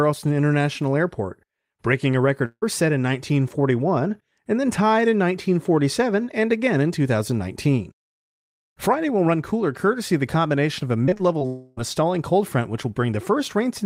Charleston International Airport, breaking a record first set in 1941, and then tied in 1947 and again in 2019. Friday will run cooler courtesy of the combination of a mid level a stalling cold front, which will bring the first rain since